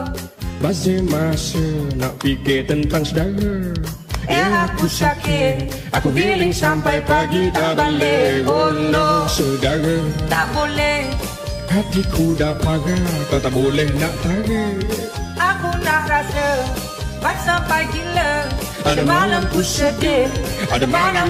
Masih masa nak fikir tentang sedara Ya aku sakit Aku feeling sampai pagi tak balik Oh no Sedara Tak boleh Hatiku dah parah Kau tak boleh nak tarik Aku nak rasa Pasal sampai gila Adamalam kusete Adamalam